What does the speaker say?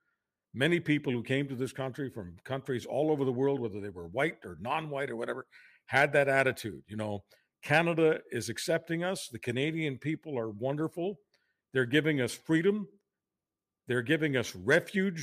Many people who came to this country from countries all over the world, whether they were white or non white or whatever, had that attitude. You know, Canada is accepting us. The Canadian people are wonderful. They're giving us freedom. They're giving us refuge.